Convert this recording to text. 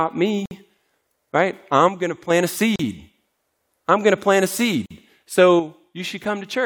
me, right? I'm going to plant a seed. I'm going to plant a seed. So you should come to church.